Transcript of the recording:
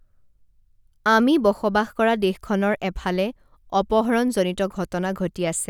আমি বসবাস কৰা দেশখনৰ এফালে অপহৰণজনিত ঘটনা ঘটি আছে